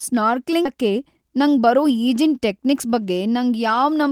snorkelling ಮಾಡಕ್ಕೆ ನಂಗ್ ಬರೋ ಈಜಿನ್ ಟೆಕ್ನಿಕ್ಸ್‌ ಬಗ್ಗೆ ನಂಗ್ ಯಾವ್